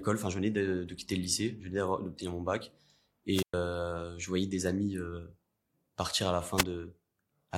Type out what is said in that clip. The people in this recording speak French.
enfin, je venais de, quitter le lycée, je venais d'obtenir mon bac, euh, je voyais des amis euh, partir à la fin de, à